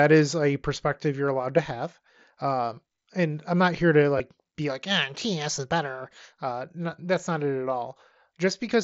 that is a perspective you're allowed to have. Uh, and I'm not here to like be like, eh, ah, TES is better. Uh, no, that's not it at all. Just because